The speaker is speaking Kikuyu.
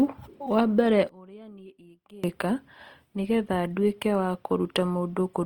wambere ũrĩa niĩ ingĩka nĩgetha nduĩke wa kũrũta mũndũ